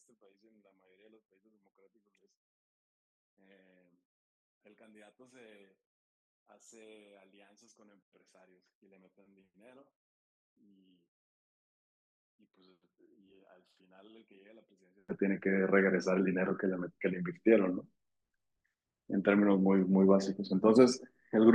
este país, en la mayoría de los países democráticos, Eh, el candidato se hace alianzas con empresarios y le meten dinero y, y pues y al final el que llegue a la presidencia tiene que regresar el dinero que le, met- que le invirtieron, ¿no? En términos muy, muy básicos. Entonces, el